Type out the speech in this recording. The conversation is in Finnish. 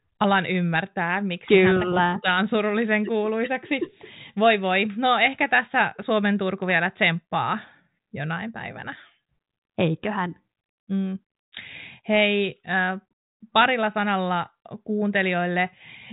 alan ymmärtää, miksi Kyllä. häntä kutsutaan surullisen kuuluisaksi. Voi voi. No ehkä tässä Suomen Turku vielä tsemppaa jonain päivänä. Eiköhän. Mm. Hei, äh, parilla sanalla kuuntelijoille